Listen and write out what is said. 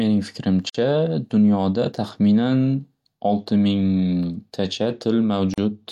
Mening fikrimcha dunyoda taxminan olti mingtacha til mavjud.